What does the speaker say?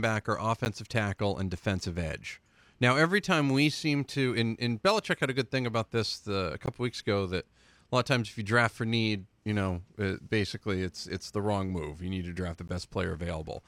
linebacker, offensive tackle, and defensive edge. Now every time we seem to in in Belichick had a good thing about this the, a couple weeks ago that a lot of times if you draft for need you know eh, basically it's it's the wrong move you need to draft the best player available